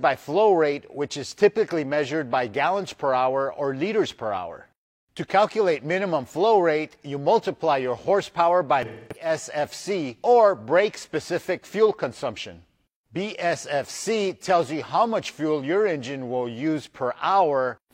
by flow rate, which is typically measured by gallons per hour or liters per hour. To calculate minimum flow rate, you multiply your horsepower by BSFC or brake-specific fuel consumption. BSFC tells you how much fuel your engine will use per hour